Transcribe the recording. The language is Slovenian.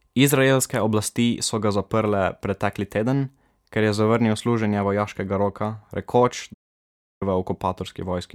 Izraelske oblasti so ga zaprle pretekli teden, ker je zavrnil služenje vojaškega roka, rekoč, v okupatorski vojski.